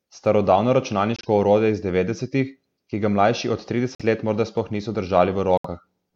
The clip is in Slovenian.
starodavno računalniško orodje iz devetdesetih, ki ga mlajši od trideset let morda sploh niso držali v rokah.